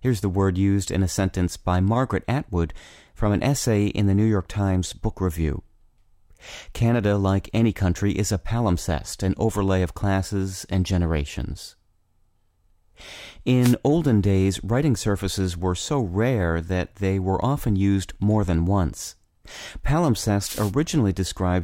Here's the word used in a sentence by Margaret Atwood from an essay in the New York Times Book Review. Canada, like any country, is a palimpsest, an overlay of classes and generations. In olden days, writing surfaces were so rare that they were often used more than once. Palimpsest originally described